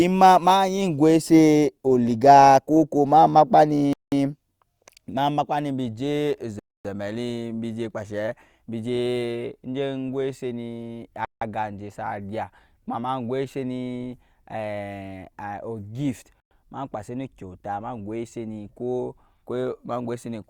ma e gwɛisɛ oliga kɔkɔɔ ma makpa ni bi gɛ ozɛmɛlink bi jɛ kpashɛ bijɛ bi jɛ gwɛi sɛni aga jɛ sa gya ama ma gwɛsɛni ogive ma kpasɛni okwaut ma gwɛsɛni